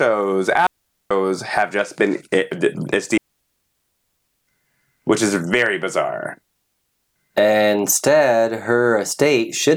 shows, after shows have just been it's which is very bizarre. Instead, her estate should